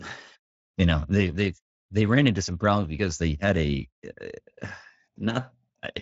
you know, they they they ran into some problems because they had a uh, not uh,